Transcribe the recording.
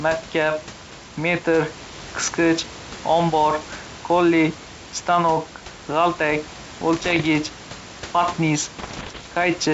matkap, meter, qisqich, ombor qo‘li, stanok, g‘altak, o‘lchagich, patnis, qaychi,